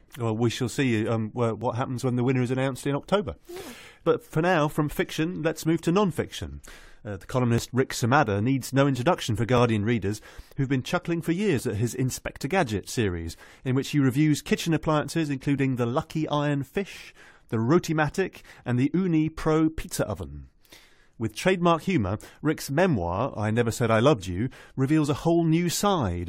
Well, we shall see um, what happens when the winner is announced in October. Yeah. But for now, from fiction, let's move to non fiction. Uh, the columnist Rhik Samadder needs no introduction for Guardian readers who've been chuckling for years at his Inspector Gadget series, in which he reviews kitchen appliances including the Lucky Iron Fish, the Rotimatic, and the Ooni Pro Pizza Oven. With trademark humour, Rhik's memoir, I Never Said I Loved You, reveals a whole new side